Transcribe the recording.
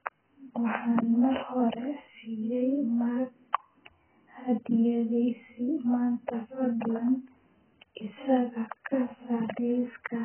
Waxaan mar hore siiyay Mark hadiyadiisa maanta fadlan isaga ka saar liiska